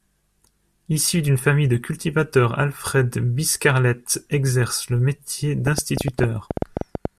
Issu d'une famille de cultivateurs, Alfred Biscarlet exerce le métier d'instituteur.